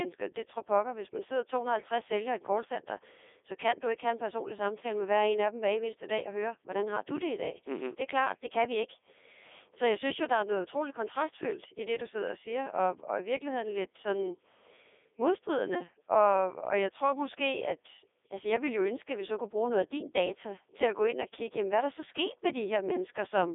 menneske. Det tror pokker, hvis man sidder 250 sælgere i et callcenter, så kan du ikke have en personlig samtale med hver en af dem hver eneste dag og høre, hvordan har du det i dag? Mm-hmm. Det er klart, det kan vi ikke. Så jeg synes jo, der er noget utroligt kontrastfyldt i det, du sidder og siger, og, og i virkeligheden lidt sådan modstridende. Og, og jeg tror måske, at altså jeg ville jo ønske, at vi så kunne bruge noget af din data til at gå ind og kigge, jamen, hvad er der så sket med de her mennesker, som,